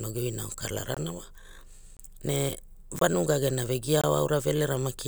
oina o kalara wa ne vanuga gena ve gia aura velera maki